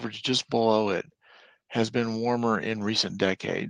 averaged just below it has been warmer in recent decades.